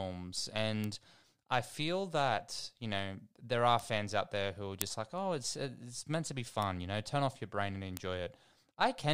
films. And I feel that, you know, there are fans out there who are just like, oh, it's, it's meant to be fun, you know, turn off your brain and enjoy it. I can